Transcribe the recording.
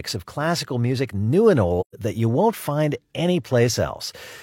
of classical music, new and old, that you won't find anyplace else.